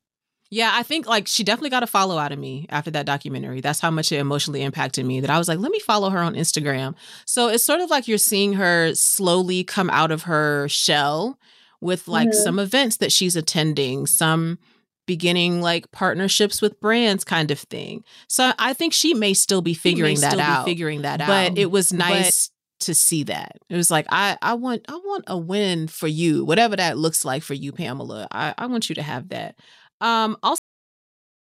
Yeah, I think like she definitely got a follow out of me after that documentary. That's how much it emotionally impacted me that I was like, let me follow her on Instagram. So it's sort of like you're seeing her slowly come out of her shell with like mm-hmm. some events that she's attending, some beginning like partnerships with brands kind of thing. So I think she may still be figuring that out, but mm-hmm. it was nice to see that. It was like I I want I want a win for you, whatever that looks like for you, Pamela. I, I want you to have that. Um, also